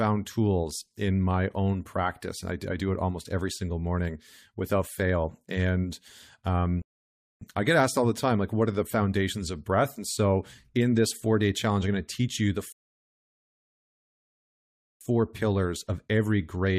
profound tools in my own practice. I, I do it almost every single morning without fail, and um, I get asked all the time, like, what are the foundations of breath? And so, in this four day challenge, I'm going to teach you the four pillars of every great